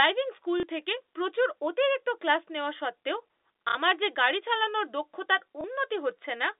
driving school থেকে প্রচুর অতিরিক্ত ক্লাস নেওয়া সত্ত্বেও আমার যে গাড়ি চালানোর দক্ষতার উন্নতি হচ্ছে না